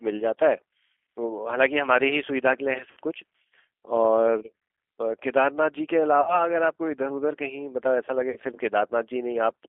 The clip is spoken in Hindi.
मिल जाता है वो- हालांकि हमारी ही सुविधा के लिए है सब कुछ और अ, केदारनाथ जी के अलावा अगर आपको इधर उधर कहीं मतलब ऐसा लगे सिर्फ केदारनाथ जी नहीं आप